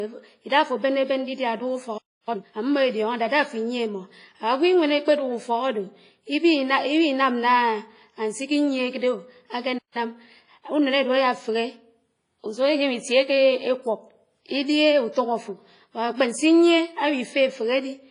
ídáhá áfó ábénén ñdídiá ádùk ùfók ádò ámmó édíóñó dát áfò íñyíé émó Ágwò íwén ákpédùk ùfók ádò íwínám ánsíkíyíé ákéniùn ùnén ádó áyátéké ùsùk éjém ítíé ékéé ékùb, ídíhé áfó Ñsíyíé áwí féféhé ádí